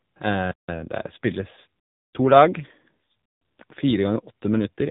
Der spilles to lag, s f fire ganger åtte minutter